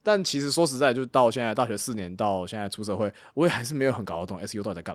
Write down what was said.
但其实说实在，就到现在大学四年，到现在出社会，我也还是没有很搞得懂 SEO 到底在干